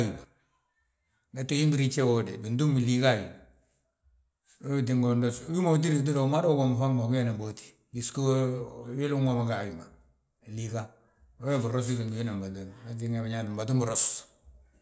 wi, ngette wiin birija woo wi de, bintúm liiga a wi. Wee tínga win doosi, wi ma utidi tida umada womi fan wi geenan bóoti. Bisgo wilin womi ga a wi ma, liiga we binrosi ngi wina gmenten, wee tínga binyaa wi mbatu biros.